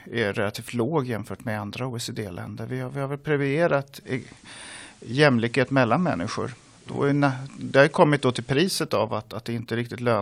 är relativt låg jämfört med andra OECD-länder. Vi har, vi har väl premierat jämlikhet mellan människor. Då är, det har kommit då till priset av att, att det inte riktigt lönar